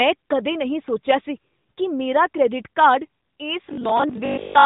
ਕਦੇ ਨਹੀਂ ਸੋਚਿਆ ਸੀ ਕੀ ਮੇਰਾ ਕ੍ਰੈਡਿਟ ਕਾਰਡ ਇਸ ਲੌਂਜ ਵਿੱਚ ਕੰਮ